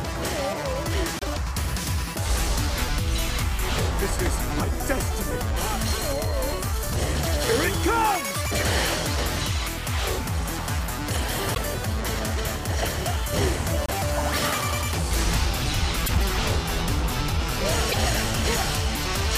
is my destiny! Here it comes!